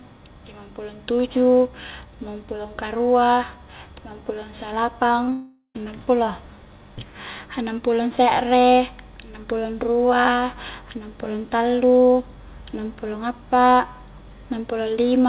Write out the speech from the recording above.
limang pulo tuju, limang pulo karua, limang pulo salapang, annang pulo, annang pulo se're, annang pulo rua, annang pulo tallu, annang pulo appa, annang pulo lima